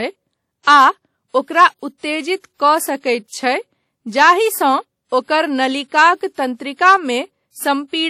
आ ओकरा उत्तेजित कऽ सकैत छै जाहिसँ ओकर नलिकाक तन्त्रिकामे सम्पीड़न